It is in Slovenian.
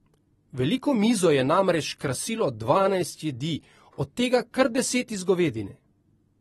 Veliko mizo je namreč krasilo dvanajst jedi, od tega kar deset iz govedine.